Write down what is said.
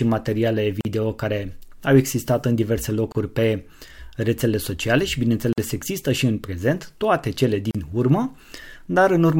materiale video care au existat în diverse locuri pe rețele sociale și bineînțeles există și în prezent toate cele din urmă, dar în urma